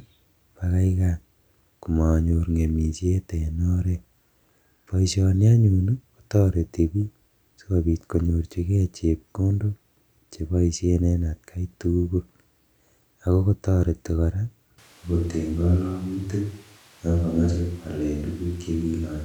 bakai kaa komonyor ng'emishet en oreet, boishoni anyun i kotoreti biik sikobiit konyorchikee chepkondok cheboishen en atkai tukul, akotoretii korak okot en kalokutik yon komoche kwaleen tukuuk chekiloche